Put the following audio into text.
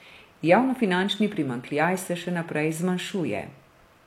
Javnofinančni primanjkljaj se še naprej zmanjšuje.